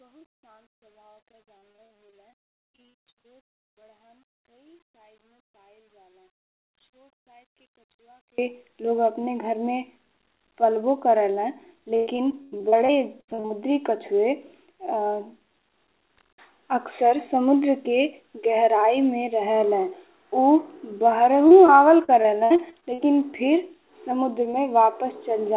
बहुत शांत स्वभाव के जनावर होला। ए छोट बड़न कई साइज में पाइल जाले। छोट साइज के कछुआ के लोग अपने घर में पालबो करेले। लेकिन बड़े समुद्री कछुए अक्सर समुद्र के गहराई में रहले। उ बहारहु आवल करेले लेकिन फिर समुद्र में वापस चली